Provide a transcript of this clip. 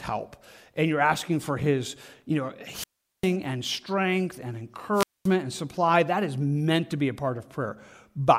help and you're asking for his you know, and strength and encouragement and supply, that is meant to be a part of prayer. But